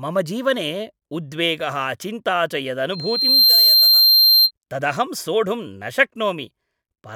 मम जीवने उद्वेगः चिन्ता च यदनुभूतिं जनयतः तदहं सोढुं न शक्नोमि